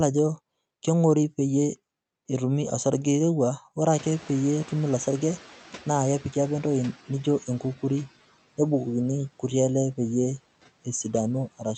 ajo keng'ori peyie etumi osarge oirowua. Ore ake peyie etumi ilo sarge naa kepiki opa entoki nijo enkukuri nebukokini nkuti ale peeyie esidanu arashu